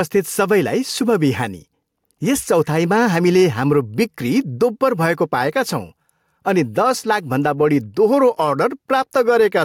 उपस्थित सबैलाई शुभ बिहानी। यस चौथाइमा हामीले हाम्रो बिक्री दोब्बर भएको पाएका छौँ अनि दस लाखभन्दा बढी दोहोरो अर्डर प्राप्त गरेका